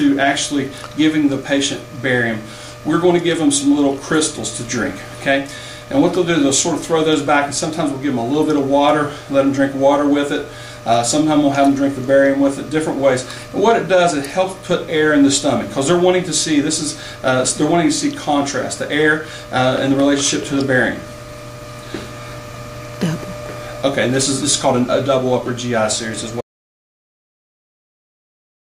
to actually giving the patient barium, we're going to give them some little crystals to drink, okay? And what they'll do is they'll sort of throw those back, and sometimes we'll give them a little bit of water, let them drink water with it. Uh, sometimes we'll have them drink the barium with it, different ways. And what it does, it helps put air in the stomach because they're wanting to see this is uh, they're wanting to see contrast, the air uh, and the relationship to the barium. Double. Okay, and this is this is called an, a double upper GI series is what